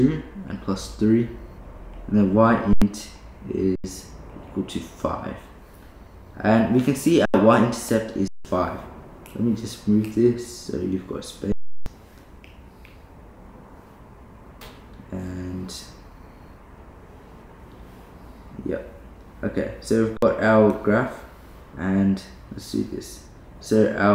2 and plus 3. And then y int is equal to 5. And we can see our y-intercept is 5. Let me just move this so you've got space. And yep. Okay, so we've got our graph and let's do this. So our